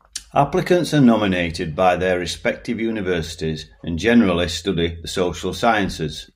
Applicants are nominated by their respective universities and generally study the social sciences.